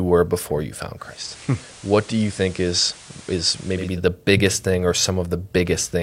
were before you found Christ? What do you think is is maybe the biggest thing or some of the biggest